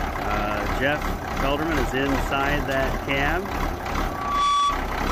Uh, Jeff Felderman is inside that cab,